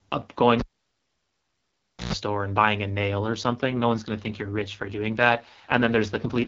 uh, going store and buying a nail or something. No one's gonna think you're rich for doing that. And then there's the complete